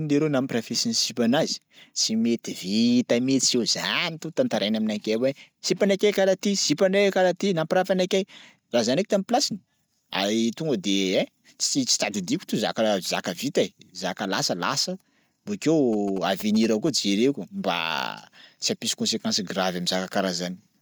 iny leroa nampirafesin'ny sipanazy tsy mety vita mihitsy io zany to tantarainy aminakay hoe sipanakay karaha ty sipanahy karaha ty nampirafy anakay, raha za ndraiky tam'plasiny ay tonga de ein ts- tsy tadidiko to zaka ra- zaka vita e, zaka lasa lasa bôkeo avenira koa jereko mba tsy hampisy conséquence gravy am'zaka karaha zany.